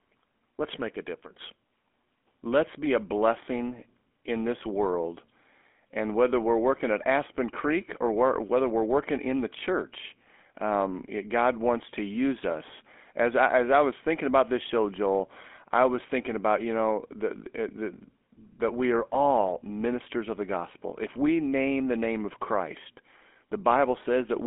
Let's make a difference. Let's be a blessing in this world. And whether we're working at Aspen Creek or whether we're working in the church, um, God wants to use us. As I, as I was thinking about this show, Joel, I was thinking about, you know, the, the, that we are all ministers of the gospel. If we name the name of Christ, the Bible says that